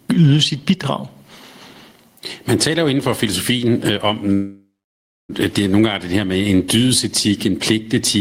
yde sit bidrag. Man taler jo inden for filosofien øh, om, at det, nogle gange er det, det her med en dydsetik, en pligtetik